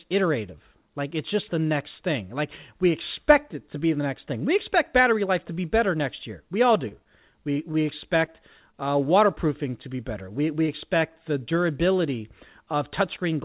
iterative. Like it's just the next thing. Like we expect it to be the next thing. We expect battery life to be better next year. We all do. We we expect uh, waterproofing to be better. We we expect the durability of touchscreen